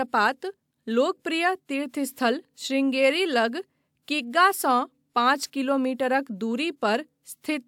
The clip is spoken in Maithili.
जलप्रपात लोकप्रिय तीर्थस्थल शृंगेरी लग किग्गासँ पाँच किलोमीटरक दूरी पर स्थित